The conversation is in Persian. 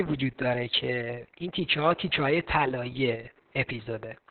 وجود داره که این تیکه ها تیکه های طلایی اپیزوده